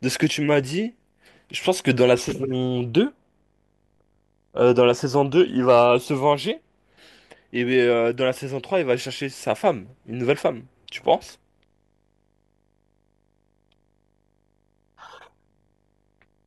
de ce que tu m'as dit, Je pense que dans la saison deux, euh, dans la saison 2, il va se venger. Et euh, dans la saison 3, il va chercher sa femme, une nouvelle femme. Tu penses?